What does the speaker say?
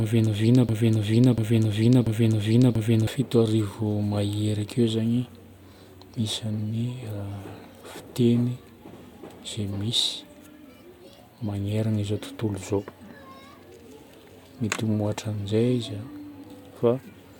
fito arivo mahery akeo zagny isan'ny fiteny zay misy manerana izao tontolo izao. Mety ho mihoatran'izay izy an, fa